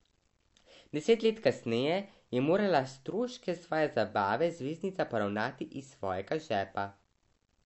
Deset let kasneje je morala stroške svoje zabave zvezdnica poravnati iz svojega žepa.